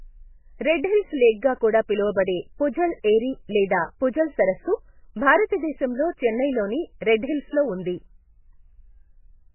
Red Hills లేక్గా కూడా పిలవబడే పుఝల్ ఏరి లేదా పుఝల్ సరస్సు భారతదేశంలో చెన్నై లోని రెడ్ హిల్స్లో ఉంది.